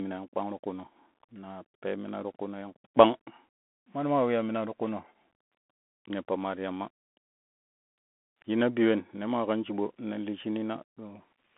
minan kpang mano ma weya mina ti kuuno ne pamma ti yamma yinna bi wen ne maa kan shiɓo nen li shnii na to